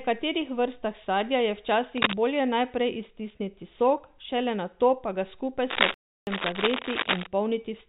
nekaterih vrstah sadja je včasih bolje najprej iztisniti sok, šele nato pa ga skupaj s sladkorjem zavreti in polniti v